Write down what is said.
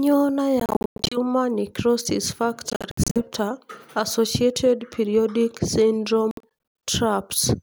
nayau tumor necrosis factor receptor associated periodic syndrome (TRAPS)?